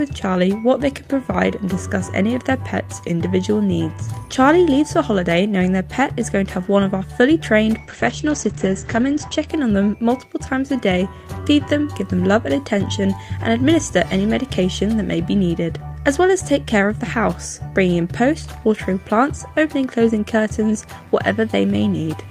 with Charlie what they can provide and discuss any of their pet's individual needs. Charlie leaves for holiday knowing their pet is going to have one of our fully trained professional sitters come in to check in on them multiple times a day, feed them, give them love and attention, and administer any medication that may be needed as well as take care of the house, bringing in post, watering plants, opening closing curtains, whatever they may need.